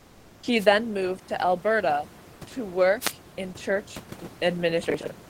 He then moved to Alberta to work in church administration.